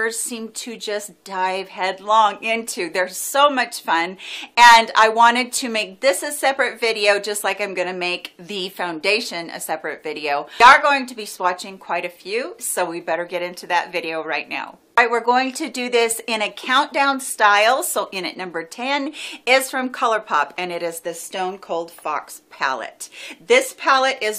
seem to just dive headlong into. They're so much fun. And I wanted to make this a separate video, just like I'm gonna make the foundation a separate video. We are going to be swatching quite a few, so we better get into that video right now. All right, we're going to do this in a countdown style. So unit number 10 is from ColourPop and it is the Stone Cold Fox palette. This palette is